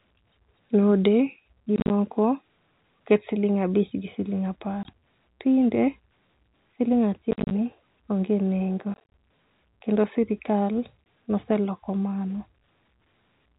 node gi moko, oket siling' abich gi siling' apar. Tinde siling' achielni onge nengo ,kendo sirikal noseloko mano.